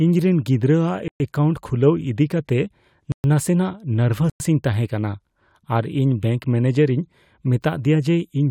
ᱤᱧ ᱨᱮᱱ ᱜᱤᱫᱽᱨᱟᱹᱼᱟᱜ ᱮᱠᱟᱣᱩᱱᱴ ᱠᱷᱩᱞᱟᱹᱣ ᱤᱫᱤ ᱠᱟᱛᱮᱜ ᱱᱟᱥᱮ ᱱᱟᱜ ᱱᱟᱨᱵᱷᱟᱥ ᱤᱧ ᱛᱟᱦᱮᱸ ᱠᱟᱱᱟ ᱟᱨ ᱤᱧ ᱵᱮᱝᱠ ᱢᱮᱱᱮᱡᱟᱨᱤᱧ ᱢᱮᱛᱟᱫᱮᱭᱟ ᱡᱮ ᱤᱧ